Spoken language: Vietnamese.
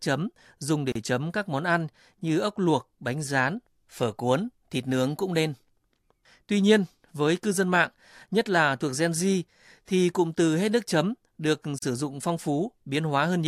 chấm dùng để chấm các món ăn như ốc luộc, bánh rán, phở cuốn, thịt nướng cũng nên. Tuy nhiên, với cư dân mạng, nhất là thuộc Gen Z, thì cụm từ hết nước chấm được sử dụng phong phú, biến hóa hơn